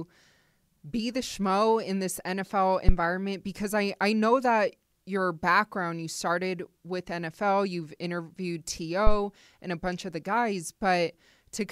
be the schmo in this NFL environment? Because I, I know that your background, you started with NFL, you've interviewed T.O. and a bunch of the guys, but to